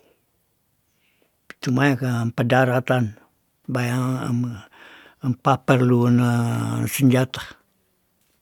cuma yakem pedaratan, bayang ama empa perlune senjata,